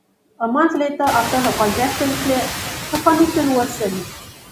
a month later after her congestion cleared her condition worsened